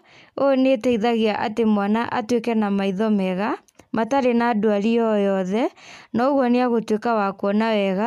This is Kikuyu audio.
ũyũ nĩũteithagia atĩ mwana atwĩke na maitho mega matarĩ na ndwari o yothe, noguo nĩ agũtuĩka wa kũona wega,